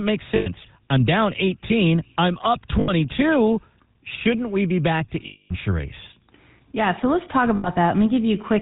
make sense. I'm down 18. I'm up 22. Shouldn't we be back to Sharice? Yeah, so let's talk about that. Let me give you quick